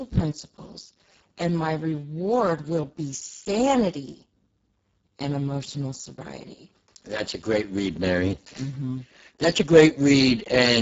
principles, and my reward will be sanity and emotional sobriety. That's a great read, Mary. Mm-hmm. That's a great read, and